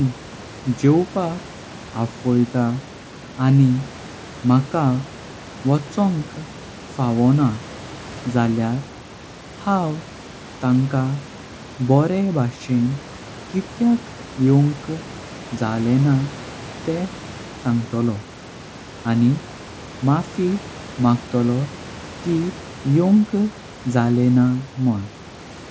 जेवपाक अफोयत आनी माका वाचनक फावोना जाल्यार हांव तंका। बोरें बाशेण कित्यक याेन्का जालेन्ना ते सांगतलो आनी माफी मांगतलो कि याेन्क जाले ना मुण।